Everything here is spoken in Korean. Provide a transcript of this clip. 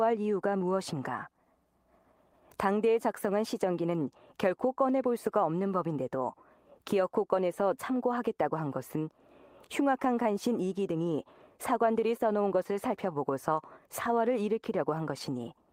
이유가 무엇인가? 당대에 작성한 시정기는 결코 꺼내볼 수가 없는 법인데도 기어코 꺼내서 참고하겠다고 한 것은 흉악한 간신 이기 등이 사관들이 써놓은 것을 살펴보고서 사활을 일으키려고 한 것이니